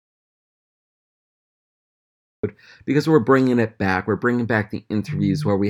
because we're bringing it back. We're bringing back the interviews where we